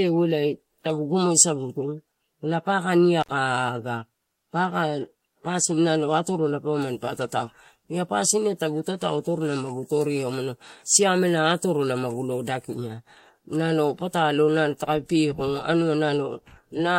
ea-leleu tagu gomodia saguto ela paka, niaka, aga. Pasin atorola nalo pe waimani pa tatau, ea pasin eh tagu tatau toruna magu toria siamela atorola dokia nalo patalo nalo kai peko anua laa na